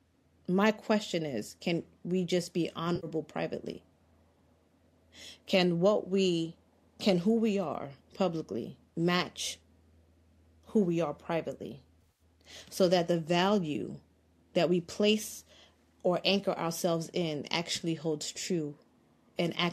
My question is can we just be honorable privately? Can what we can who we are publicly match who we are privately so that the value that we place or anchor ourselves in actually holds true and